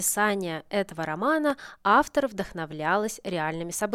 написания этого романа автор вдохновлялась реальными событиями.